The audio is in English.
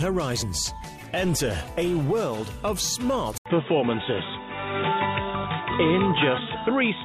horizons. Enter a world of smart performances. In just three